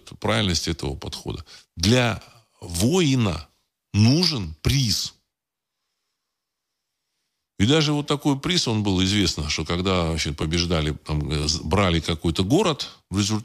эту правильность этого подхода. Для воина нужен приз. И даже вот такой приз, он был известно, что когда вообще побеждали, там, э, брали какой-то город в результате